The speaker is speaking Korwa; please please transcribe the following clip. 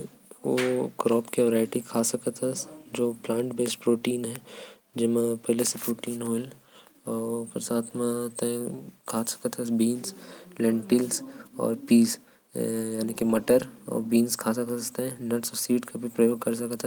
खाना जेकर में बहुते प्रोटीन होएल। जो तै कहा सकत हस ओ होथे। बीन्स मटर अउ आलू। तै क्रॉप वैरायटी भी खा सकत। हस जेकर म प्लांट बेस्ड प्रोटिन होथे। पहिले